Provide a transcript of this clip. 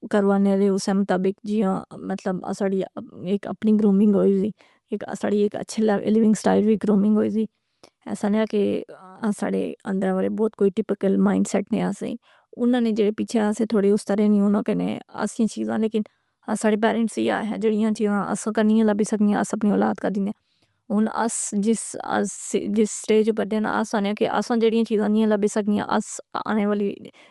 کروانے آلی اسے مطابق جیاں مطلب اساڑی ایک اپنی گروومنگ ہوئی زی۔ ایک اساڑی ایک اچھے لیونگ سٹائل وچ گرومنگ ہوئی زی۔ ایسا نیہ کہ اساڑے اندر والے بہت کوئی ٹپیکل مائنڈ سیٹ نئ آسے۔ اناں نے جیڑے پیچھے اسے تھوڑے اس طرح نی انہوں کنے اسیاں چیزاں لیکن اساڑے پیرنٹس ائ آخیا جیڑیاں چیزاں اساں کی نی لبّی سکنیاں اساں اپنی اولاد کا دیندے۔ ہن اس جس اس جس سٹیج اپر تھے ناں اس آخنیاں کہ اساں جیڑیاں چیزاں نیا لبِّی سکنیاں۔ اس آنے والی